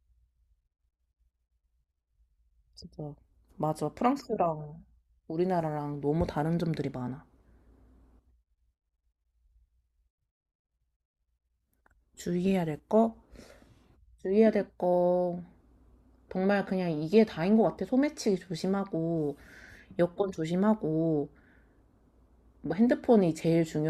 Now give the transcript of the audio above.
진짜. 맞아. 프랑스랑 우리나라랑 너무 다른 점들이 많아. 주의해야 될 거? 주의해야 될 거. 정말 그냥 이게 다인 것 같아. 소매치기 조심하고, 여권 조심하고, 뭐 핸드폰이 제일